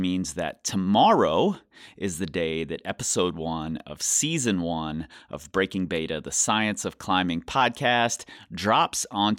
means that tomorrow is the day that episode one of season one of Breaking Beta, the Science of Climbing podcast, drops onto